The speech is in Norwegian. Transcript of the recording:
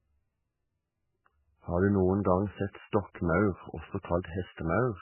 Har du noen gang sett stokkmaur, også kalt hestemaur,